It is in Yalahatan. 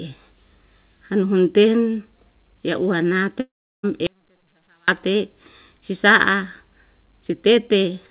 han hunten ya'u ana sasalate si sa'a, si tete.